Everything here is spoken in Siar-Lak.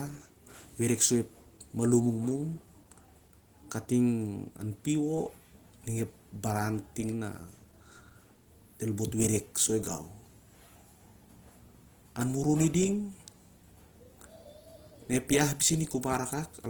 werik ep malum kating an piu o. Kating onep baran na del werik i gau. An murun i ding, nep iah- bisen i kubar akak